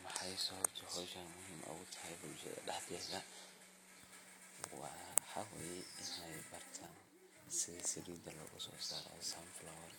maxay sababta howsha muhiim ugu tahay bulshada dhexdeeda waa haddii inaay bartan sidaa salida loga so saro sunflower